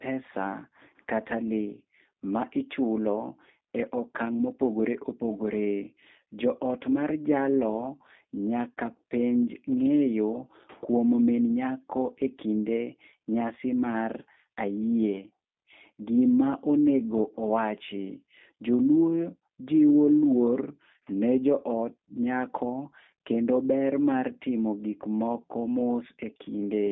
pesa kata le, ma ichulo e okang' ma opogore opogore. Jo ot mar jalo nyaka penj ng'eyo kuom min nyako e kinde nyasi mar ayie. Gima onego owachi: joluo jiwo luor ne jo ot nyako kendo ber mar timo gik moko mos e kinde.